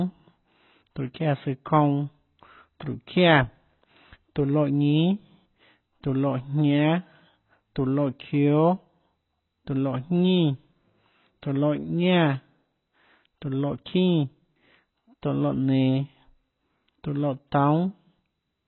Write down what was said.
tróhå çiáã tsùâ kounã, tróhå çiáã. tóå loè ñínâ, tóå loè jñánâ, tóå loè çióâ. tóå loè jñínã. tóå loè ñánã, tóå loè çínã, tóå loè nenå. tóå loè toúnâ.